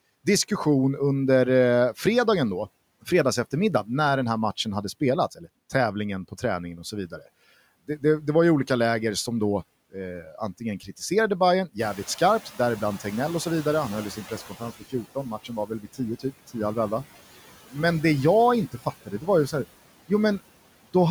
diskussion under eh, fredagen då, fredags när den här matchen hade spelats, eller tävlingen på träningen och så vidare. Det, det, det var ju olika läger som då eh, antingen kritiserade Bayern jävligt skarpt, däribland Tegnell och så vidare. Han höll ju sin presskonferens vid 14, matchen var väl vid 10 typ, 10 halv 11. Men det jag inte fattade, det var ju så här, jo men då